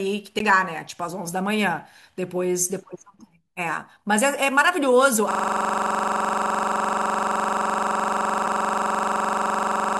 ali que tem pegar, né? Tipo às 11 da manhã. Depois, depois não tem. É, mas é, é maravilhoso. Piccadilly